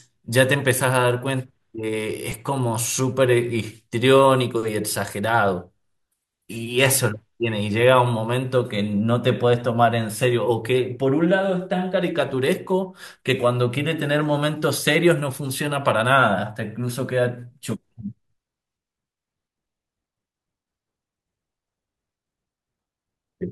ya te empezás a dar cuenta que es como súper histriónico y exagerado. Y eso es lo que tiene, y llega un momento que no te puedes tomar en serio, o que por un lado es tan caricaturesco que cuando quiere tener momentos serios no funciona para nada, hasta incluso queda chu-